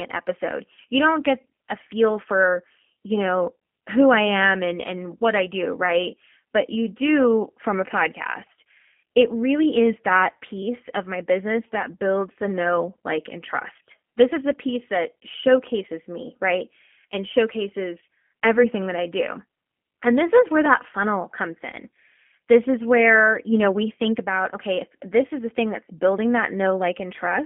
an episode. You don't get a feel for, you know, who I am and and what I do, right? But you do from a podcast. It really is that piece of my business that builds the know, like and trust. This is the piece that showcases me, right? And showcases everything that I do. And this is where that funnel comes in this is where, you know, we think about okay, if this is the thing that's building that know, like, and trust,